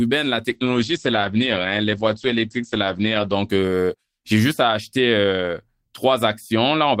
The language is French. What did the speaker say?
Ruben la technologie c'est l'avenir hein, les voitures électriques c'est l'avenir donc euh, j'ai juste à acheter euh, trois actions là on